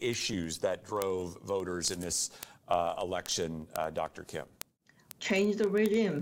issues that drove voters in this uh, election, uh, Dr. Kim? Change the regime,